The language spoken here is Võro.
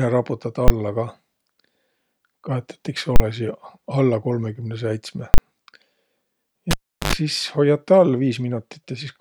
raputat alla kah. Kaet, et iks olõsiq alla kolmõkümne säitsme. sis hoiat all viis minotit ja sis